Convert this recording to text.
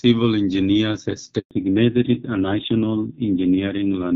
Civil Engineers has designated it a National Engineering